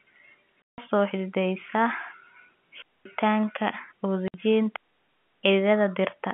taas oo xaddidaysa helitaanka ogsijiinta xididdada dhirta.